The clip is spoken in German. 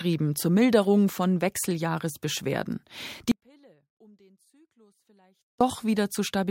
verschrieben zur Milderung von Wechseljahresbeschwerden. Die doch wieder zu